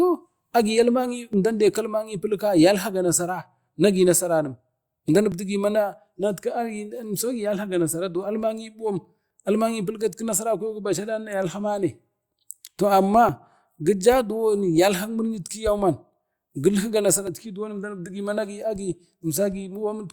Toh agin yalma’i pilka yalha gamasara na gi nasanu əmdan ubdigi natku agi na emso gi yalha ga nasaran alma'i ɓuwam almayi pulka ganasara gi baci aran to amma gi jaduwoni yalha nasaran za emdat dugi man agi agiamsa gi buwan